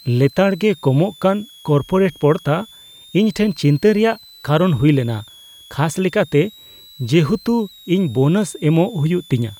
ᱞᱮᱛᱟᱲ ᱜᱮ ᱠᱚᱢᱚᱜᱠᱟᱱ ᱠᱚᱨᱯᱳᱨᱮᱴ ᱯᱚᱲᱛᱟ ᱤᱧ ᱴᱷᱮᱱ ᱪᱤᱱᱛᱟᱹ ᱨᱮᱭᱟᱜ ᱠᱟᱨᱚᱱ ᱦᱩᱭ ᱞᱮᱱᱟ ᱠᱷᱟᱥ ᱞᱮᱠᱟᱛᱮ ᱡᱮᱦᱮᱛᱩ ᱤᱧ ᱵᱳᱱᱟᱥ ᱮᱢᱚᱜ ᱦᱩᱭᱩᱜ ᱛᱤᱧᱟ ᱾